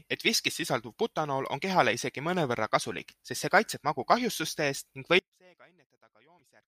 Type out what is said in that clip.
et viskis sisalduv butanool on kehale isegi mõnevõrra kasulik, sest see kaitseb magu kahjustuste eest ning võib seega ennetada ka joomisjärgset